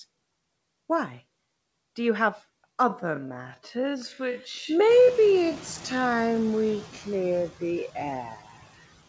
Why? Do you have other matters which. Maybe it's time we cleared the air.